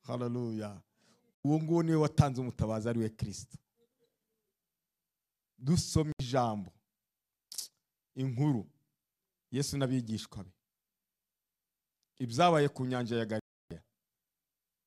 hararuya uwo nguwo niwe watanze umutabazi ari we kirisito dusomye ijambo inkuru yesu n'abigishwa be ibyabaye ku nyanja ya gariraya